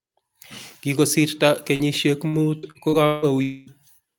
Kigosirto kenyishiek muut kogamweu